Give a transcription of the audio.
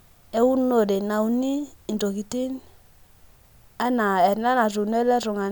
eunore nauni ntokitin anaa ena natuuno elekutungani